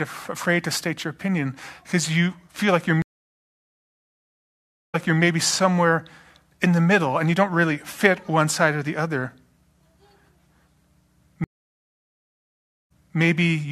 afraid to state your opinion because you feel like you're maybe somewhere in the middle and you don't really fit one side or the other. Maybe you